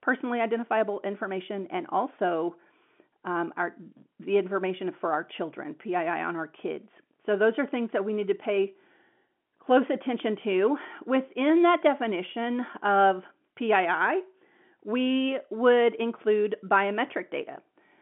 personally identifiable information and also um, our the information for our children pii on our kids so those are things that we need to pay close attention to within that definition of pii we would include biometric data.